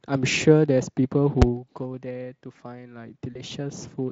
I'm sure there's people who go there to find like delicious food